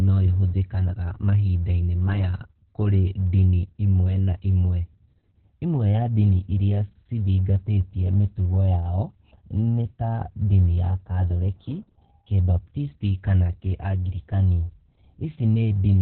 no ĩhũthĩkanaga mahinda-inĩ maya kurĩ ndini imwe na imwe. Ĩmwe ya ndini iria cithingatĩtie mitugo yao ni ta ndini ya Kathoreki, Kibaptisti kana Kiangirikani. Ici nĩ ndini